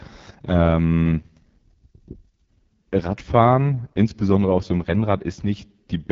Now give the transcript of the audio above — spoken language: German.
Ähm, Radfahren, insbesondere auf so einem Rennrad, ist nicht die